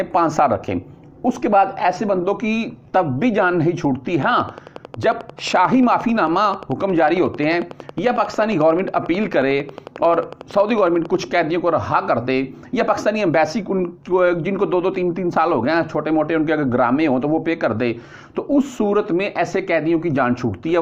पाँच साल रखे उसके बाद ऐसे बंदों की तब भी जान नहीं छूटती हाँ जब शाही माफ़ीनामा हुक्म जारी होते हैं या पाकिस्तानी गवर्नमेंट अपील करे और सऊदी गवर्नमेंट कुछ कैदियों को रहा कर दे या पाकिस्तानी एम्बेसी जिनको दो दो तीन तीन साल हो गए हैं छोटे मोटे उनके अगर ग्रामे हों तो वो पे कर दे तो उस सूरत में ऐसे कैदियों की जान छूटती है